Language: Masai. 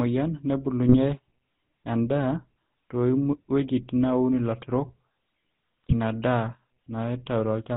mweyian nebulunye endaa too wuejitin naaun ilaturok inadaa naitau toolchambai